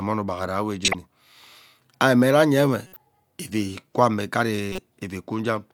emon ugbagharawe jeni imeranyewe ivwu kwume ikeari ivi ikuuu igham